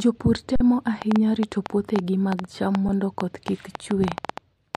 Jopur temo ahinya rito puothegi mag cham mondo koth kik chue.